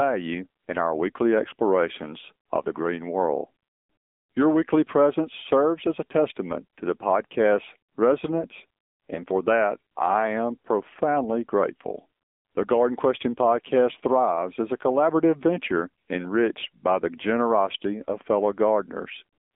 value in our weekly explorations of the green world. Your weekly presence serves as a testament to the podcast's resonance, and for that, I am profoundly grateful. The Garden Question Podcast thrives as a collaborative venture enriched by the generosity of fellow gardeners